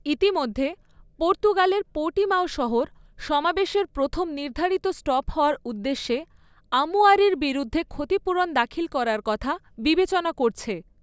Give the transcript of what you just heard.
ইতিমধ্যে, পর্তুগালের পোর্টিমাও শহর, সমাবেশের প্রথম নির্ধারিত স্টপ হওয়ার উদ্দেশ্যে, আমুয়ারির বিরুদ্ধে ক্ষতিপূরণ দাখিল করার কথা বিবেচনা করছে।